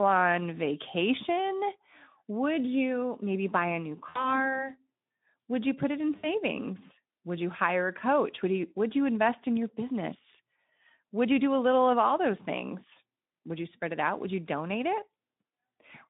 on vacation? Would you maybe buy a new car? Would you put it in savings? Would you hire a coach? Would you would you invest in your business? Would you do a little of all those things? Would you spread it out? Would you donate it?